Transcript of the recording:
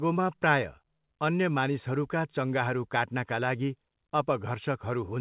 धागोमा प्रायः अन्य मानिसहरूका चङ्गाहरू काट्नका लागि अपघर्षकहरू